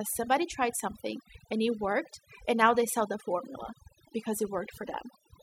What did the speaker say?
somebody tried something and it worked, and now they sell the formula because it worked for them